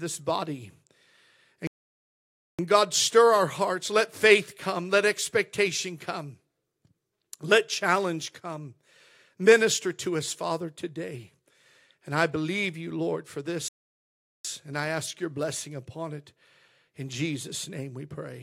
this body. And God, stir our hearts. Let faith come, let expectation come, let challenge come. Minister to us, Father, today. And I believe you, Lord, for this, and I ask your blessing upon it. In Jesus' name we pray.